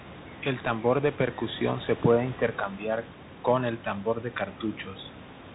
El tambor de percusión se puede intercambiar con el tambor de cartuchos.